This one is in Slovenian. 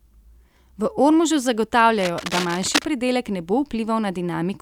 V Ormožu zagotavljajo, da manjši pridelek ne bo vplival na dinamiko